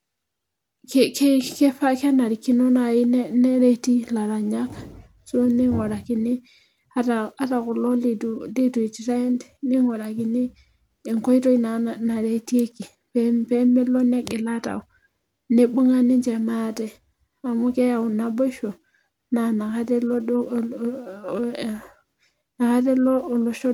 kenarikino naaji nereti ilaranyak. ningurakini ata kulo leitu itrend ningurakini enkoitoi naa naretieki pee melo negila tau. nibung'a ninche maate. amu keyau naboisho. amu inakata elo olosho